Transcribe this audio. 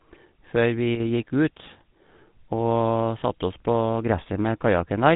Før vi gikk ut og satt oss på gresset med kajaken der.